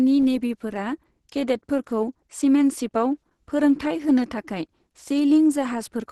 नेभिफोरा केडेटफोरखौ सीमेनशिपआव फोरोंथाइ होनो थाखाय सेइलिं जाहाजफोरखौबो